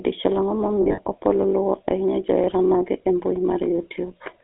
dichiel ang'o momiyo Opollo luwo ahinya johera mage e mbui mar youtube?